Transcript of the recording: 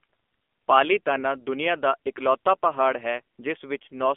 ਪਾਲੀਤਾਨਾ ਦੁਨੀਆ ਦਾ ਇਕਲੌਤਾ ਪਹਾੜ ਹੈ ਜਿਸ ਵਿੱਚ ਨੌਂ